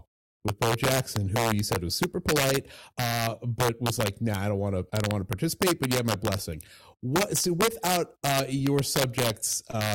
with Bo Jackson, who you said was super polite, uh, but was like, "Nah, I don't want to. I don't want to participate." But you have my blessing. What? So without uh, your subject's